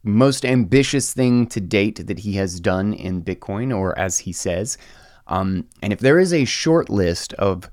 most ambitious thing to date that he has done in Bitcoin, or as he says. Um, and if there is a short list of